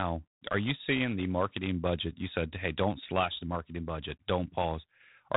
now, are you seeing the marketing budget? You said, hey, don't slash the marketing budget, don't pause. Are